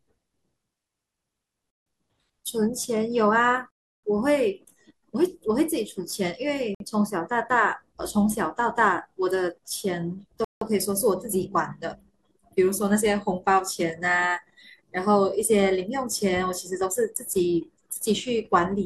存钱有啊，我会，我会，我会自己储钱，因为从小到大，呃，从小到大，我的钱都可以说是我自己管的，比如说那些红包钱呐、然后一些零用钱，我其实都是自己自己去管理